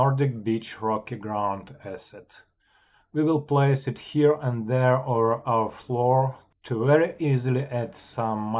Nordic Beach Rocky Ground asset. We will place it here and there over our floor to very easily add some